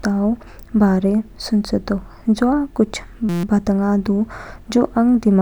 बारे सुचेरोक। जवा कुछ बातंगा दू, जू आंग